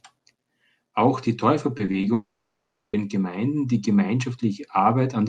Auch die Täuferbewegung ihren Gemeinden die gemeinschaftliche Arbeit an der